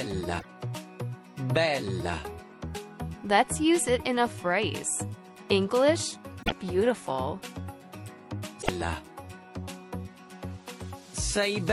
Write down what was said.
Bella. Bella. Let's use it in a phrase. English, beautiful. bella. Sei